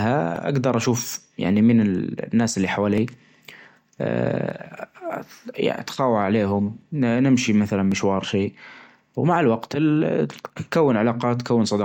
خلالها أجدر أشوف يعني من الناس اللي حولي، أتخوى عليهم نمشي مثلا مشوار شيء ومع الوقت ال تكون علاقات تكون